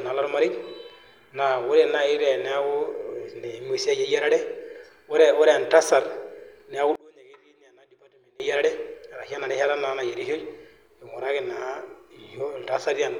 ltunganak le ilmarei, naa ore naii teneaku eimu esiai eiyarare, ore entasat neaku duo ninye ketii ninye ena department eyarare arashu ena rishata naa nayerishoi, einguraki naa entasat